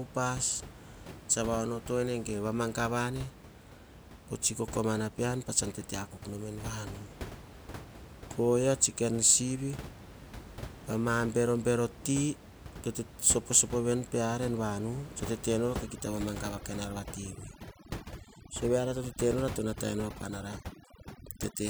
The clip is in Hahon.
vavia tsa onoto en ge tsa vamagavane poh tsi kokoma na pean patsan te akuk nom en vanu. Koa tsi sivi pama berobero ti soposop piara veni en vanu. Tenora kah kita magavanor tabavati vui. Sove ar to tete nora kah natai nor panara tevoar